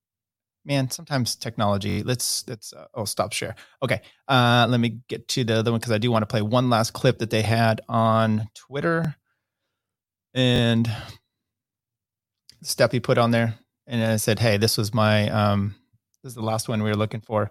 man, sometimes technology. Let's let's uh, oh stop share. Okay, uh, let me get to the other one because I do want to play one last clip that they had on Twitter, and stuff he put on there, and I said, hey, this was my um, this is the last one we were looking for.